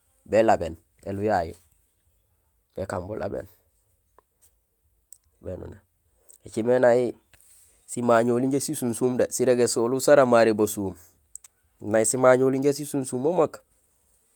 bélabéén alihu yayu, békaan bulabéén. Ēcimé nay simaño oli jaa sisunsuum dé, sirégé soluul sara maré basuum, nay simaño oli jaa sisunsuum memeek.